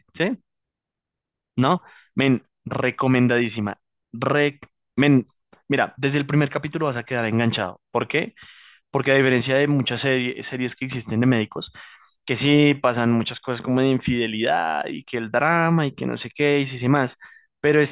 ¿Sí? ¿no? Men, recomendadísima. Re- men, mira, desde el primer capítulo vas a quedar enganchado. ¿Por qué? Porque a diferencia de muchas serie- series que existen de médicos, que sí pasan muchas cosas como de infidelidad y que el drama y que no sé qué y sí, sí más, pero